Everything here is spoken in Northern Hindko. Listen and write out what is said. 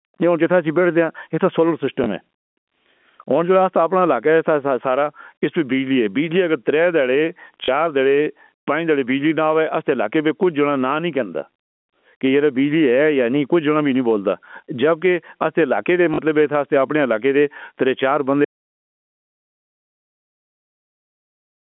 ایہ تو سولر سسٹم ہے۔ بجلی ناوے سے لاکے میں کُجھ جو نہ نہیں کے اندر کی یار بجلی ہے یا نہیں؟ کُجھ جو وی نہیں بولتا جب کے چار بندے۔